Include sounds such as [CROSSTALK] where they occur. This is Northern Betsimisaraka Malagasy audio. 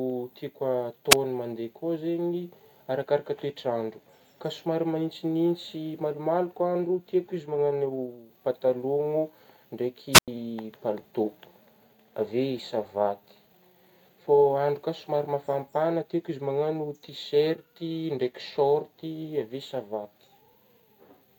tiako ataogny mandeha koa zegny arakaraka toetr'andro ka somary mahintsignitsy malomaloka andro tiako izy magnagno patalogno ndraiky [HESITATION] palitao avy eo savaty ,fô andro ka somary mafampagna tiako izy magnagno tiserty ndraiky sôrty avy eo savaty.